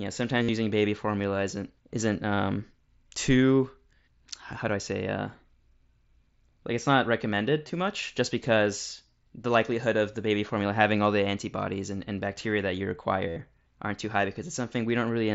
know sometimes using baby formula isn't isn't um, too how do I say uh, like it's not recommended too much just because the likelihood of the baby formula having all the antibodies and, and bacteria that you require aren't too high because it's something we don't really